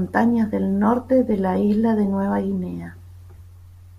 montañas del norte de la isla de Nueva Guinea.